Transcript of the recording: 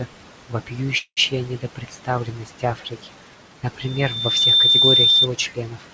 — вопиющая недопредставленность Африки, например, во всех категориях его членов.